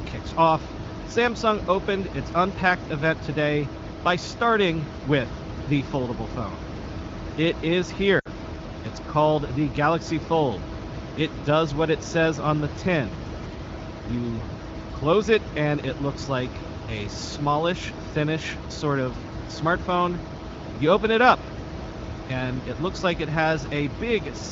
kicks off, Samsung opened its Unpacked event today by starting with the foldable phone. It is here. It's called the Galaxy Fold. It does what it says on the tin. You close it, and it looks like a smallish, thinnish sort of smartphone. You open it up and it looks like it has a big